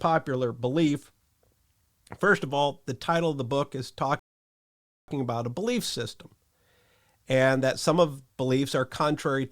popular belief. First of all, the title of the book is talking about a belief system and that some of beliefs are contrary